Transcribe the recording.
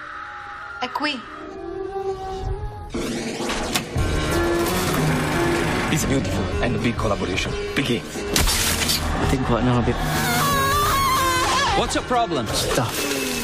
è qui. It's beautiful and a big collaboration begins. I didn't quite know I'd be What's your problem? stuff.